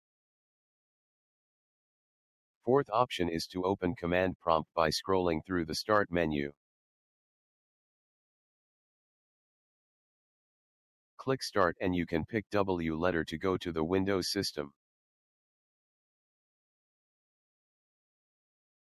Fourth option is to open command prompt by scrolling through the start menu. Click start and you can pick W letter to go to the Windows system.